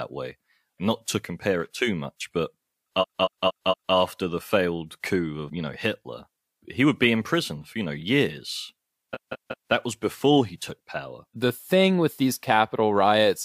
that way. Not to compare it too much, but after the failed coup of you know Hitler, he would be in prison for you know years that was before he took power. The thing with these Capitol riots